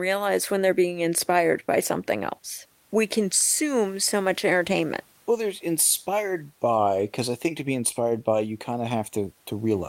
realize when they're being inspired by something else. We consume so much entertainment. Well, there's inspired by, because I think to be inspired by, you kind of have to, to realize